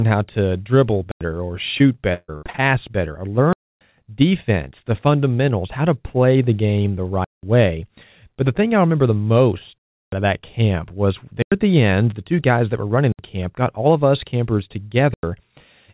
how to dribble better or shoot better or pass better, I learned defense, the fundamentals, how to play the game the right way. But the thing I remember the most of that camp was there at the end, the two guys that were running camp got all of us campers together